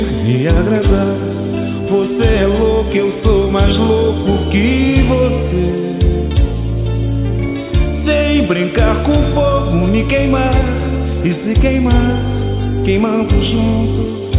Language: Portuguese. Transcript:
me agradar. Você é louco, eu sou mais louco que você. Brincar com fogo, me queimar e se queimar, queimando junto,